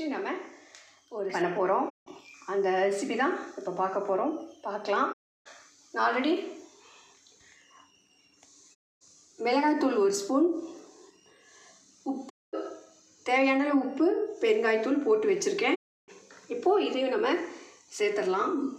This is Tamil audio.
நம்ம ஒரு பண்ண போகிறோம் அந்த ரெசிபி தான் இப்போ பார்க்க போகிறோம் பார்க்கலாம் நான் ஆல்ரெடி மிளகாய்த்தூள் ஒரு ஸ்பூன் உப்பு தேவையான உப்பு பெருங்காயத்தூள் போட்டு வச்சுருக்கேன் இப்போது இதையும் நம்ம சேர்த்துடலாம்